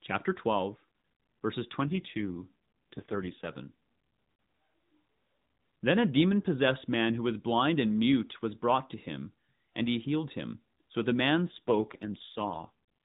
chapter 12, verses 22 to 37. Then a demon possessed man who was blind and mute was brought to him, and he healed him. So the man spoke and saw.